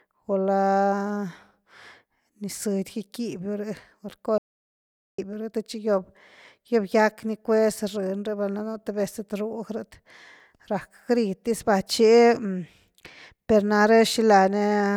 gula niz zidygi quibiury o alcohol quibiury te chi gyoob-gyoob gyakni cuez rïn, val na nu th vez lat rug lat rak herid diz va chi per nare shilani